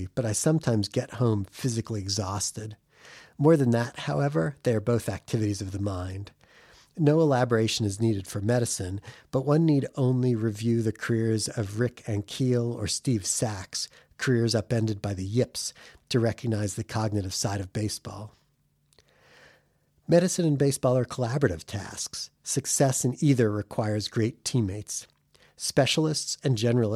but I sometimes get home physically exhausted. More than that, however, they are both activities of the mind. No elaboration is needed for medicine, but one need only review the careers of Rick Ankiel or Steve Sax, careers upended by the yips, to recognize the cognitive side of baseball. Medicine and baseball are collaborative tasks. Success in either requires great teammates. Specialists and generalists